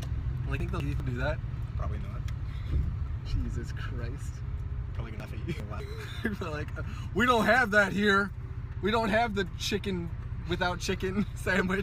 Like, do you think they'll do that? Probably not. Jesus Christ. Probably gonna laugh at you. like, we don't have that here. We don't have the chicken without chicken sandwich.